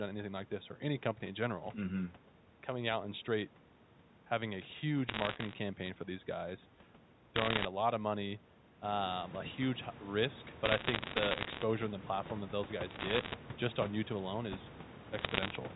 done anything like this, or any company in general, mm-hmm. coming out and straight having a huge marketing campaign for these guys, throwing in a lot of money, um, a huge risk, but I think the exposure and the platform that those guys get just on YouTube alone is exponential.